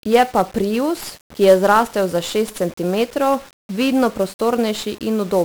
Je pa prius, ki je zrasel za šest centimetrov, vidno prostornejši in